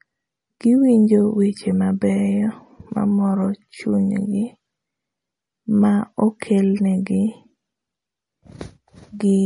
giwinjo weche mabeyo mamoro chunygi, ma okelnegi gi